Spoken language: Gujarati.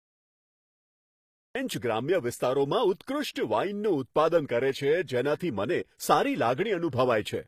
ફ્રેન્ચ ગ્રામ્ય વિસ્તારોમાં ઉત્કૃષ્ટ વાઇનનું ઉત્પાદન કરે છે, જેનાથી મને સારી લાગણી અનુભવાય છે.